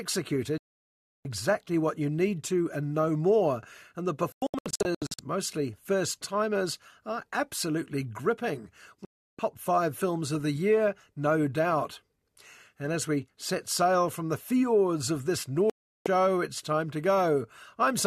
executed. exactly what you need to and no more. And the performances, mostly first timers, are absolutely gripping. One top five films of the year, no doubt. And as we set sail from the fjords of this Nordic show, it's time to go. I'm